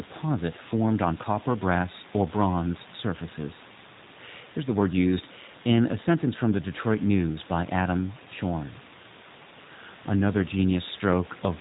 deposit formed on copper, brass, or bronze surfaces. Here's the word used in a sentence from the Detroit News by Adam Shorn. Another genius stroke of